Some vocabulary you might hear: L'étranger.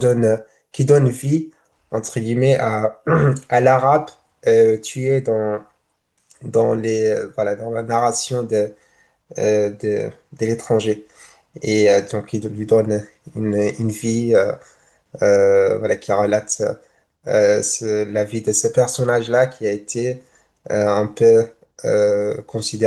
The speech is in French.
redonne, qui donne vie, entre guillemets, à, à l'arabe euh, tué dans, dans les, euh, voilà, dans la narration de, euh, de, de l'étranger. Et euh, donc, il lui donne une, une vie euh, euh, voilà, qui relate euh, ce- la vie de ce personnage-là qui a été euh, un peu euh, considéré